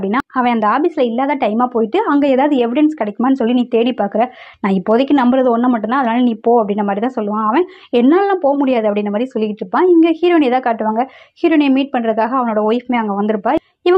அப்படின்னா அவன் அந்த ஆஃபீஸில் இல்லாத டைமாக போயிட்டு அங்கே ஏதாவது எவிடன்ஸ் கிடைக்குமான்னு சொல்லி நீ தேடி பார்க்குற நான் இப்போதைக்கு நம்புறது ஒன்று மட்டும்தான் அதனால் நீ போ அப்படின்ற மாதிரி தான் சொல்லுவான் அவன் என்னாலலாம் போக முடியாது அப்படின்ற மாதிரி சொல்லிக்கிட்டு இருப்பான் இங்கே ஹீரோனி எதாவது காட்டுவாங்க ஹீரோனியை மீட் பண்ணுறதுக்காக அவனோட ஒய்ஃப்மே அங்கே வந்திருப்பா இவங்க